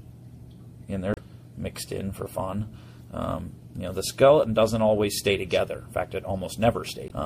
and there's mixed in for fun. Um, you know, the skeleton doesn't always stay together. In fact, it almost never stays um,